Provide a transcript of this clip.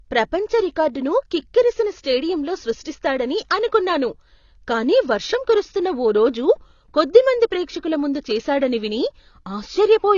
ప్రపంచ రికార్డును కిక్కిరిసిన స్టేడియంలో సృష్టిస్తాడని అనుకున్నాను, కానీ వర్షం కురుస్తున్న ఓ రోజున కొద్ది మంది ప్రేక్షకుల ముందు చేసాడని విని ఆశ్చర్యపోయాను.